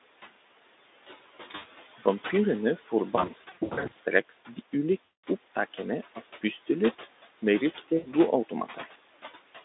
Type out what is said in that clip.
Vampyrene forbant sporenstreks de ulike opptakene av pustelyd med riktige blodautomater.